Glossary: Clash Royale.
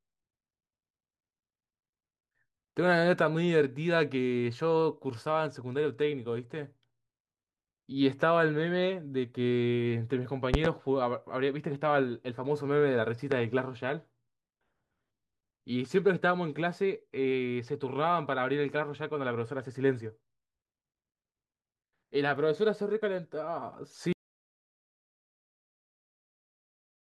Tengo una anécdota muy divertida que yo cursaba en secundario técnico, ¿viste? Y estaba el meme de que entre mis compañeros, jugaba- habría- viste que estaba el, el famoso meme de la recita de Clash Royale. Y siempre que estábamos en clase, eh, se turnaban para abrir el Clash Royale cuando la profesora hace silencio. Y la profesora se recalentaba. Sí, reventados